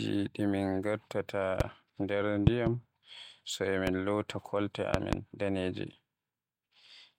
di min ngatata e nder ndiyam so e min lota kolte amin daneje.